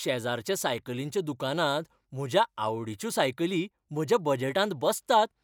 शेजारच्या सायकलींच्या दुकानांत म्हज्या आवडीच्यो सायकली म्हज्या बजेटांत बसतात